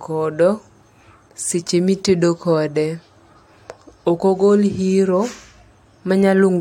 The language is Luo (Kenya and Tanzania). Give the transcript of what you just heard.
kodo seche mitedo kode oko gol yiro manya lungo